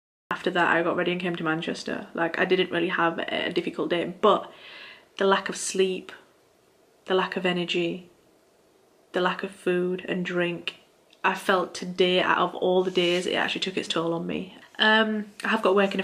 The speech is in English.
then after that I got ready and came to Manchester. Like I didn't really have a difficult day, but the lack of sleep, the lack of energy, the lack of food and drink, I felt today out of all the days it actually took its toll on me. Um, I have got work in a